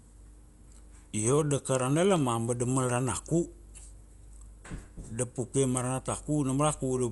Io da ka ra ana lama ma da mal ra ana ku, da pukia ma ra ana ta ku nam ra ku da